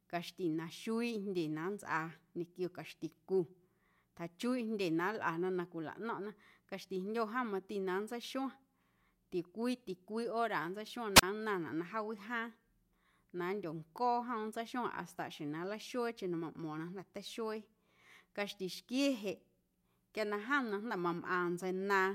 caxti na xuiiꞌ jndye na nntsꞌaa ñequio caxticu tjachuiiꞌ jndye na nlꞌana na cwilaꞌno̱ⁿꞌna canxtijndyo jom mati na nntseixuaⁿ ticwii ticwii hora nntseixuaⁿ nnaⁿnaꞌ na jaawijaaⁿ na nndyoncoo jom nntseixuaⁿ hasta xjeⁿ na nleixueecheⁿ na maꞌmo̱o̱ⁿ na jndâ̱ teixuee caxtixquie jeꞌ quia na jom jnda̱ mamꞌaⁿ ntseinaaⁿ